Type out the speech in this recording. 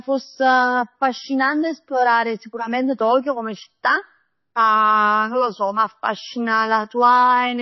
foss affascinante sicuramente Tokyo come città, non lo so, m'affascina la sua